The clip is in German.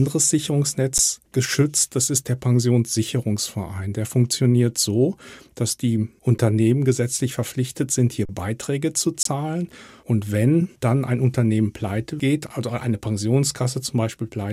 anderes Sicherungsnetz geschützt. Das ist der Pensionssicherungsverein. Der funktioniert so, dass die Unternehmen gesetzlich verpflichtet sind, hier Beiträge zu zahlen. Und wenn dann ein Unternehmen pleite geht, also eine Pensionskasse zum Beispiel pleite